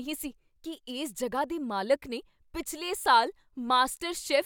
ਨਹੀਂ ਸੀ ਕੀ ਇਸ ਜਗ੍ਹਾ ਦੇ ਮਾਲਕ ਨੇ ਪਿਛਲੇ ਸਾਲ ਮਾਸਟਰ ਸ਼ੈੱਫ